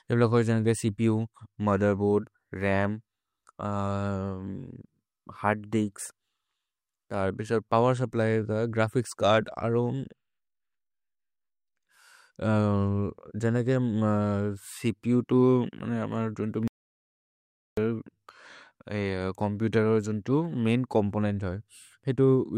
जनके CPU, motherboard, RAM, hard disk, power supply, graphics card जनके CPU तु main computer ओ जुन्द्। मैन् चोम्पोनेन्त् होइ हे तो